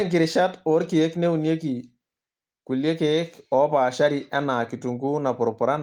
nkirishat oorkiek neunokini kuli kiek opaashari enaa; kitunguu napurupurana,